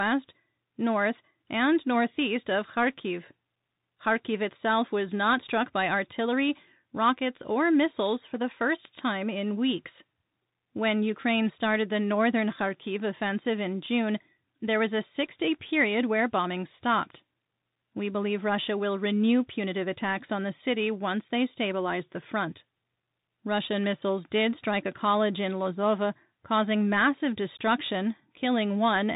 north, and northeast of Kharkiv. Kharkiv itself was not struck by artillery, rockets, or missiles for the first time in weeks. When Ukraine started the northern Kharkiv offensive in June, there was a six day period where bombing stopped. We believe Russia will renew punitive attacks on the city once they stabilize the front. Russian missiles did strike a college in Lozova, causing massive destruction, killing one